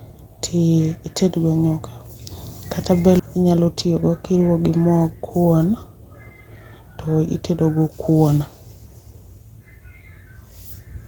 ti ited go nyuka kata bel inyalo tiyogo kiriwo gi mok kuon to itedo go kuon